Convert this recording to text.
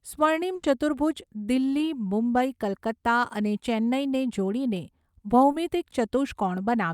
સ્વર્ણિમ ચર્તુભુજ દિલ્હી મુબંઈ કલકત્તા અને ચેન્નઈને જોડીને ભૌમિતિક ચતુષ્કોણ બનાવે